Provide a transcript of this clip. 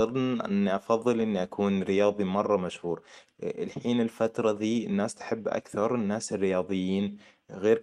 اظن اني افضل اني اكون رياضي مرة مشهور. الحين الفترة ذي الناس تحب اكثر الناس الرياضيين غير